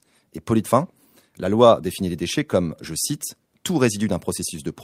Et politiquement, enfin, la loi définit les déchets comme, je cite, tout résidu d'un processus de